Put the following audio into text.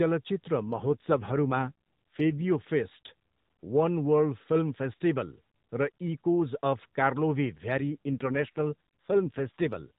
चलचित्र महोत्सवहरूमा Febiofest, One World Film Festival र Echoes of Karlovy Vary International Film festival